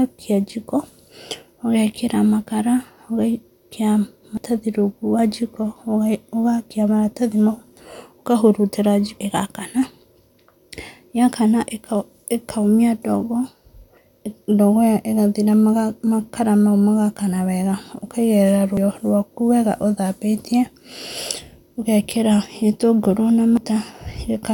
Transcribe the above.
ũgakia jiko, ũgekĩra makara ũgaikia maratathi rungu rwa jiko, ũgakia maratathi mau ũkahutĩra jiko ĩgakana, yakana ĩkaumia ndogo, ndogo ĩyo ĩgathira makara mau magakana wega, ũkaigĩrĩra rũgĩo rwaku wega ũthambĩtie ũgekĩra gĩtũngũrũ na maguta